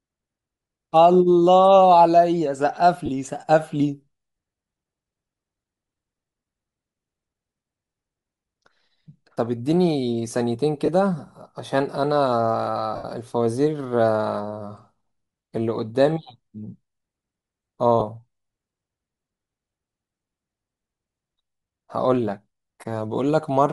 الله عليا سقف لي سقف لي طب اديني ثانيتين كده عشان انا الفوازير آه، اللي قدامي اه هقول لك بقول لك